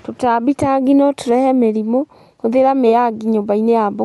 Tũtambi ta ngi notũrehe mĩrimũ; hũthĩra miya ngi nyũmbainĩ ya mbũkũ